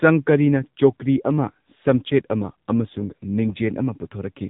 ꯁꯪꯀꯔꯤꯅ ꯆꯧꯀ꯭ꯔꯤ ꯑꯃ, ꯁꯝꯆꯦꯠ ꯑꯃ ꯑꯃꯁꯨꯡ ꯃꯤꯡꯓꯦꯟ ꯑꯃ ꯄꯨꯊꯣꯔꯛꯈꯤ꯫